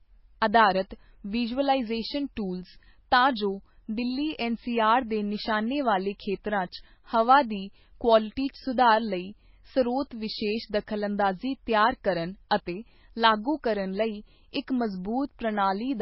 ਅਧਾਰਤ visualisation tools, ਤਾਂ ਜੋ ਦਿੱਲੀ ਐਨਸੀਆਰ ਦੇ ਨਿਸ਼ਾਨੇ ਵਾਲੇ ਖੇਤਰਾਂ ਚ ਹਵਾ ਦੀ ਕੁਆਲਟੀ ਚ ਸੁਧਾਰ ਲਈ ਸਰੋਤ ਵਿਸ਼ੇਸ਼ ਦਖਲਅੰਦਾਜ਼ੀ ਤਿਆਰ ਕਰਨ ਅਤੇ ਲਾਗੂ ਕਰਨ ਲਈ ਇਕ ਮਜ਼ਬੂਤ ਪ੍ਰਣਾਲੀ